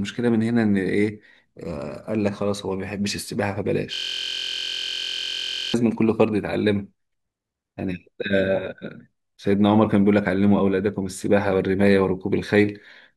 من هنا ان ايه آه، قال لك خلاص هو ما بيحبش السباحه فبلاش لازم كل فرد يتعلمها يعني آه، سيدنا عمر كان بيقول لك علموا أولادكم السباحة والرماية وركوب الخيل